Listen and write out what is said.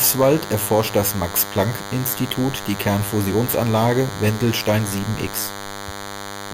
Greifswald erforscht das Max-Planck-Institut die Kernfusionsanlage Wendelstein sieben-X.